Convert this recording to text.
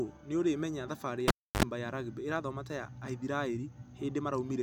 nĩũramenya thabarĩ ayimba ya rugby ĩrathoma ta ya aithiraeri hĩndĩ maraumire